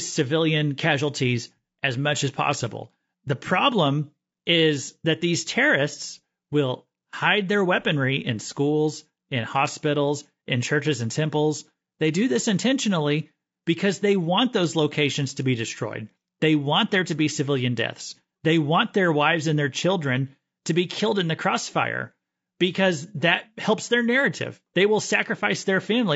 civilian casualties as much as possible. The problem is that these terrorists will hide their weaponry in schools, in hospitals, in churches and temples. They do this intentionally because they want those locations to be destroyed. They want there to be civilian deaths. They want their wives and their children to be killed in the crossfire because that helps their narrative. They will sacrifice their families